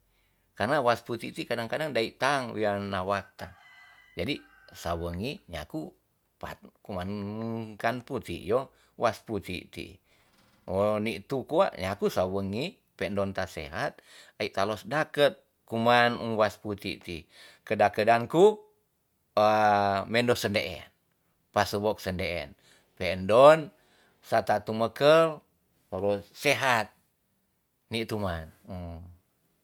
Karna was putik ti kadang kadang dae tang wea nawakta jadi sawengi nyaku paat kuman kan putik yo was putik ti wo ni tu kwa nyaku sawengi pe'ndon ta sehat ai ta los daket kuman um was putik ti kedak kedangku e mendo sende'en pasewok sende'en pe ndon sata tumekel sehat ni tu man